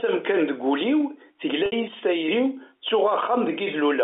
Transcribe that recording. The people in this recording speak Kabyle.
amkan deg ul-iw, tegla-yi s tayri-w, ttuɣ axxam deg i d-luleɣ